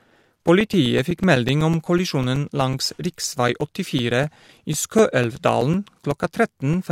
Politiet fikk melding om kollisjonen langs riksvei 84 i Skøelvdalen klokka 13.59.